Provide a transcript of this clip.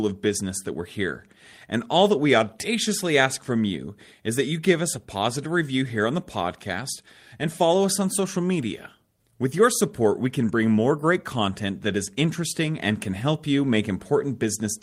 of Business that we're here. And all that we audaciously ask from you is that you give us a positive review here on the podcast and follow us on social media. With your support, we can bring more great content that is interesting and can help you make important business